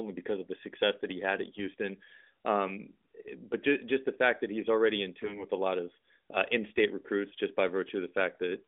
only because of the success that he had at Houston, um, but ju- just the fact that he's already in tune with a lot of uh, in-state recruits, just by virtue of the fact that